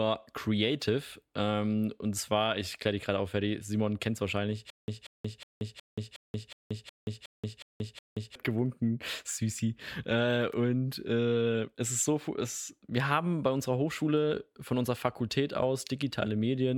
Creative. Ähm, und zwar, ich kläre dich gerade auf, Ferdi, Simon kennt es wahrscheinlich. gerade gewunken, Süßi. Äh, und äh, es ist so, es, wir haben bei unserer Hochschule von unserer Fakultät aus digitale Medien